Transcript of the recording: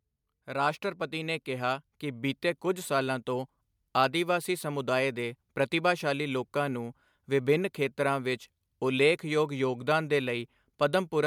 ਰਾਸ਼ਟਰਪਤੀ ਨੇ ਕਿਹਾ ਕਿ ਬੀਤੇ ਕੁਝ ਸਾਲਾਂ ਤੋਂ ਆਦਿਵਾਸੀ ਸਮੁਦਾਇ ਦੇ ਪ੍ਰਤਿਭਾਸ਼ਾਲੀ ਲੋਕਾਂ ਨੂੰ ਵਿਭਿੰਨ ਖੇਤਰਾਂ ਵਿੱਚ ਉਲੇਖਯੋਗ ਯੋਗਦਾਨ ਦੇ ਲਈ ਪਦਮ